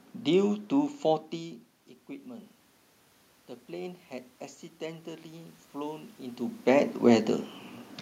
due to faulty equipment the plane had accidentally flown into bad weather